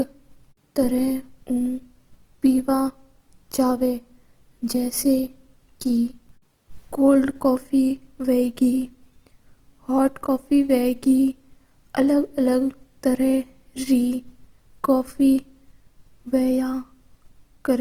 तरीका उ पिया करा